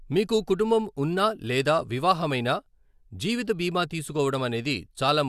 మీకు కుటుంబం ఉన్నా లేదా వివాహమైనా, జీవిత బీమా తీసుకోవడం అనేది చాలా